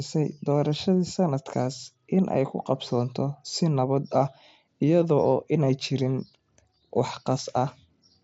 doorashadii sanadkaas in ay ku qabsoonto si nabad ah iyada oo aanay jirin wax qas ah.